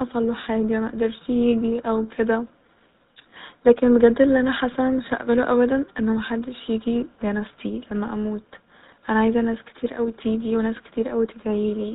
حصله حاجة مقدرش يجي أو كده ، لكن بجد اللي أنا حاسه إن أنا مش هقبله أبدا إن محدش يجي جنازتي لما أموت ، انا عايزه ناس كتير اوي تيجي وناس كتير اوي تدعيلي